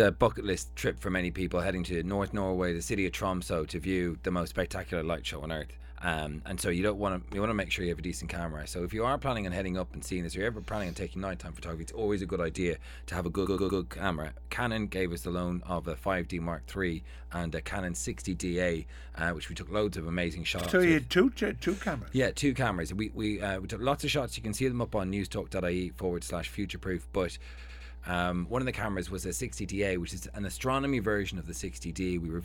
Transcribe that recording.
a bucket list trip for many people heading to North Norway, the city of Tromso, to view the most spectacular light show on earth. Um, and so you don't want to you want to make sure you have a decent camera. So if you are planning on heading up and seeing this, or you're ever planning on taking nighttime photography, it's always a good idea to have a good camera. Canon gave us the loan of a 5D Mark III and a Canon 60DA, uh, which we took loads of amazing shots. So you had two, two, two cameras. Yeah, two cameras. We we uh, we took lots of shots. You can see them up on newstalk.ie forward slash futureproof. But um, one of the cameras was a 60DA, which is an astronomy version of the 60D. We reviewed